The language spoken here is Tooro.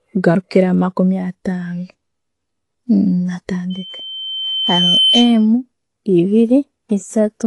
ngarukira hamakumi ataano. Haro emu, ebiri, esatu,